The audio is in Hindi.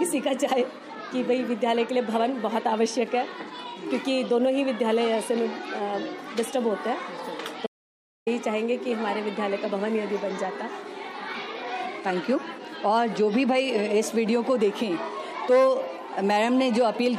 किसी का चाहे कि भाई विद्यालय के लिए भवन बहुत आवश्यक है क्योंकि दोनों ही विद्यालय ऐसे में डिस्टर्ब होते हैं तो यही चाहेंगे कि हमारे विद्यालय का भवन यदि बन जाता थैंक यू और जो भी भाई इस वीडियो को देखें तो मैडम ने जो अपील